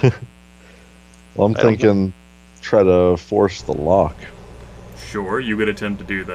well, I'm I thinking try to force the lock. Sure, you could attempt to do